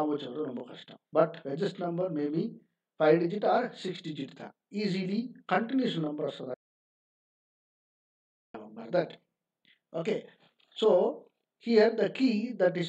ஞாபகம் வச்சுக்கிறது ரொம்ப கஷ்டம் but register number maybe five digit or six digit தான் ஈஸிலி கண்டினியூஸ் நம்பர்ஸ் தான் remember that. Okay, so here the key that is